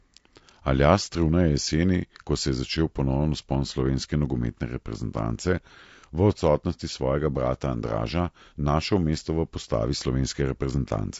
Aljaž Struna je jeseni, ko se je začel ponoven vzpon slovenske nogometne reprezentance, v odsotnosti svojega brata Andraža našel mesto v postavi slovenske reprezentance.